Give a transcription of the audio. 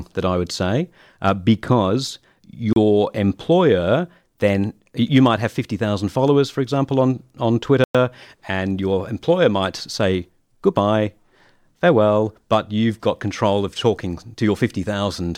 that I would say uh, because your employer then you might have 50,000 followers for example on on Twitter and your employer might say goodbye farewell but you've got control of talking to your 50,000